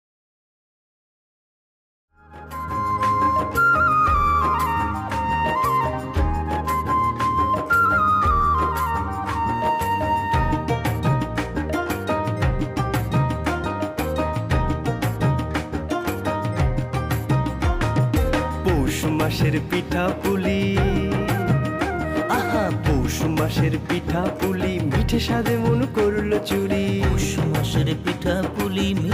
মাসের পিঠা পুলি আহা পৌষ মাসের পিঠা পুলি মিঠে সাদে মন করলো চুরি পৌষ মাসের পিঠা পুলি